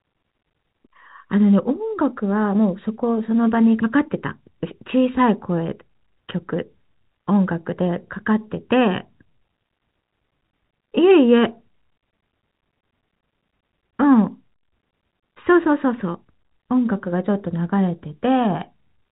あのね、音楽はもうそこ、その場にかかってた。小さい声、曲、音楽でかかってて、いえいえ、うん。そうそうそうそう。音楽がちょっと流れてて、